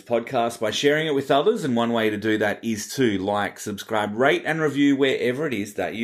podcast by sharing it with others. And one way to do that is to like, subscribe, rate, and review wherever it is that you